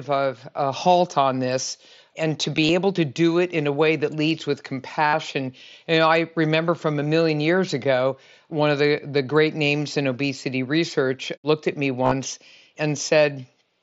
of a, a halt on this and to be able to do it in a way that leads with compassion. You know, I remember from a million years ago, one of the, the great names in obesity research looked at me once and said,